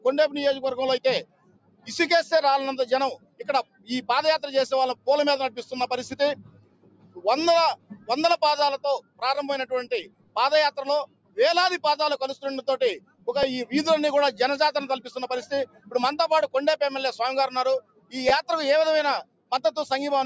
కొండేపు నియోజకవర్గంలో అయితే ఇసుకేస్తే రాలనంత జనం ఇక్కడ ఈ పాదయాత్ర చేసే వాళ్ళ పూల మీద నడిపిస్తున్న పరిస్థితి వందల వందల పాదాలతో ప్రారంభమైనటువంటి పాదయాత్రలో వేలాది పాదాలు కలుస్తుండటంతో ఒక ఈ వీధులన్నీ కూడా జనజాతరం తలపిస్తున్న పరిస్థితి ఇప్పుడు మనతో పాటు కొండేపు ఎమ్మెల్యే స్వామి గారు ఉన్నారు ఈ యాత్రకు ఏ విధమైన మద్దతు సంఘీభావం